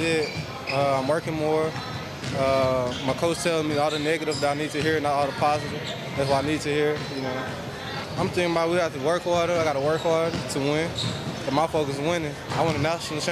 did. Uh, I'm working more. Uh, my coach tells me all the negative that I need to hear, not all the positive. That's what I need to hear. You know, I'm thinking about we have to work harder. I got to work harder to win. But my focus is winning. I want a national